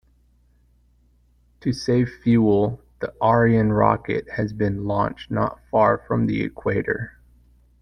To save fuel, the Ariane rocket has been launched not far from the equator.